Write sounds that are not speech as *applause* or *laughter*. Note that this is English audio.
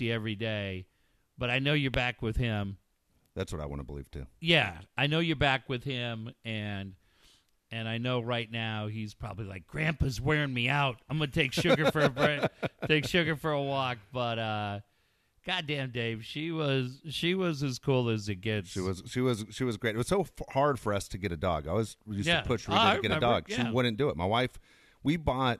you every day, but I know you're back with him that's what I want to believe too. Yeah, I know you're back with him, and and I know right now he's probably like, "Grandpa's wearing me out. I'm gonna take sugar for a break, *laughs* take sugar for a walk." But uh, goddamn, Dave, she was she was as cool as it gets. She was she was she was great. It was so f- hard for us to get a dog. I was used yeah. Oh, to push her oh, to get a dog. Yeah. She wouldn't do it. My wife, we bought